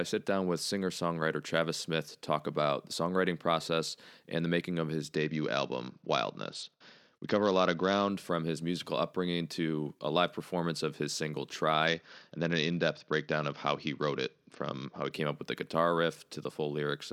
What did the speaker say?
sit down with singer songwriter Travis Smith to talk about the songwriting process and the making of his debut album, Wildness. We cover a lot of ground from his musical upbringing to a live performance of his single Try, and then an in depth breakdown of how he wrote it, from how he came up with the guitar riff to the full lyrics